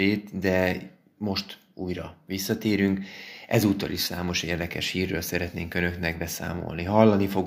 de most újra visszatérünk. Ezúttal is számos érdekes hírről szeretnénk Önöknek beszámolni. Hallani fogunk